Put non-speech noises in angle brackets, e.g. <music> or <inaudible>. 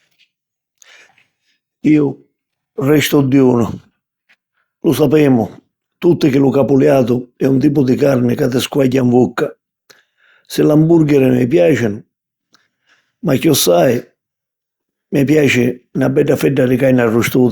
<noise> iu <noise> restu dijunu. Lu sapemu tutti chi lu capuliatu è un tipu di carni ca ti squagghia 'n vucca. Sì, l'ambùrgheri mi piàcinu; ma chiossai mi piaci na bedda fedda di carni arrustuta!